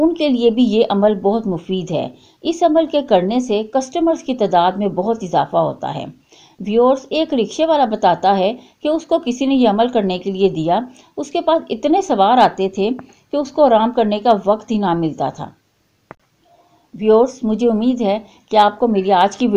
उनके लिए भी ये अमल बहुत मुफीद है इस अमल के करने से कस्टमर्स की तादाद में बहुत इजाफा होता है व्यूअर्स एक रिक्शे वाला बताता है कि उसको किसी ने यह अमल करने के लिए दिया उसके पास इतने सवार आते थे कि उसको आराम करने का वक्त ही ना मिलता था व्यूअर्स मुझे उम्मीद है कि आपको मेरी आज की